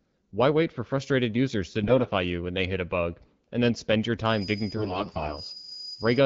Why wait for frustrated users to notify you when they hit a bug, and then spend your time digging through log files? Raygun